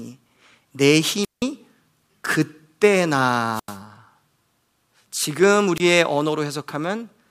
내 힘이 그때나 지금 우리의 언어로 해석하면